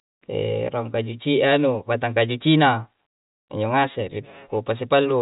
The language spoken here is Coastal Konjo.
rongkaji ci anu, batang kayu cina inyo aseng ko pase pallu